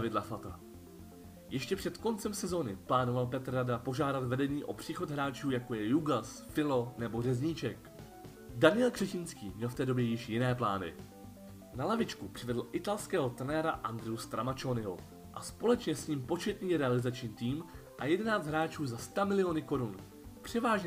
Lafata. Ještě před koncem sezóny plánoval Petr Rada požádat vedení o příchod hráčů jako je Jugas, Filo nebo Řezníček. Daniel Křetinský měl v té době již jiné plány na lavičku přivedl italského trenéra Andrew Stramaccioniho a společně s ním početný realizační tým a 11 hráčů za 100 miliony korun, převážně